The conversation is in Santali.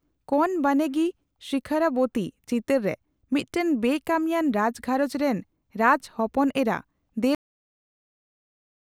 ᱠᱳᱱ ᱵᱚᱱᱮᱜᱤ ᱥᱤᱠᱷᱚᱨᱟᱵᱚᱛᱤ ᱪᱤᱛᱟᱹᱨ ᱨᱮ, ᱢᱤᱫᱴᱟᱝ ᱵᱮᱼᱠᱟᱹᱢᱤᱭᱟᱱ ᱨᱟᱡᱽᱜᱷᱟᱨᱚᱸᱡᱽ ᱨᱮᱱ ᱨᱟᱡᱽ ᱦᱚᱯᱚᱱ ᱮᱨᱟ